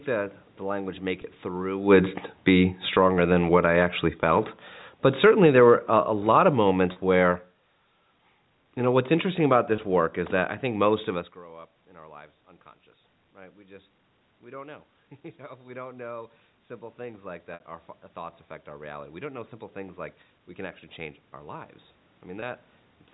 that the language "make it through" would be stronger than what I actually felt, but certainly there were a, a lot of moments where. You know, what's interesting about this work is that I think most of us grow up in our lives unconscious, right? We just we don't know. you know, we don't know simple things like that. Our f- thoughts affect our reality. We don't know simple things like we can actually change our lives. I mean, that it